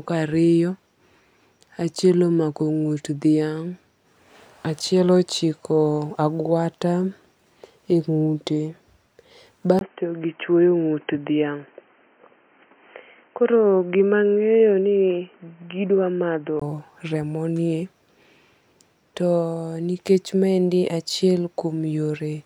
moko ariyo. Achiel omako ng'ut dhiang'. Achiel ochiko agwata e ng'ute. Basto gichwoyo ng'ut dhiang'. Koro gima ang'eyo ni gidwa madho remo ni. To nikech ma endi achiel kuom yore